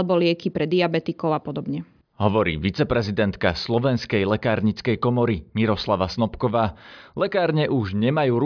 lieky pre diabetikov a podobne. Hovorí viceprezidentka Slovenskej lekárnickej komory Miroslava Snobková. Lekárne už nemajú